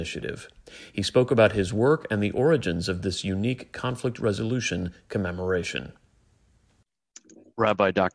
Initiative. He spoke about his work and the origins of this unique conflict resolution commemoration. Rabbi Dr.